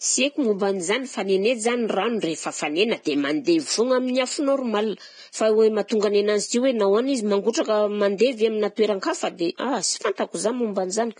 Sy haiko momba an'izany fa ny anay zany rano rehefa hafanaina dia mandevy foagna amin'ny afo normal fa hoe mahatonga ny ananzy ty hoe nahoana izy mangotraka mandevy aminà toeran-kafa dia aha! sy fantako zany momba anzany ka.